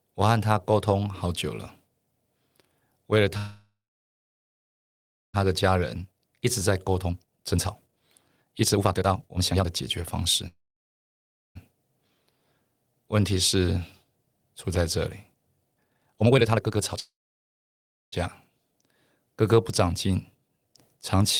我和他沟通好久了，为了他的家人一直在沟通争吵，一直无法得到我们想要的解决方式。问题是出在这里，我们为了他的哥哥吵架，哥哥不长进。长